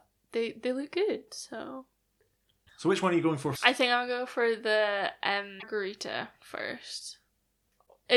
they they look good. So. So which one are you going for I think I'm gonna go for the um margarita first.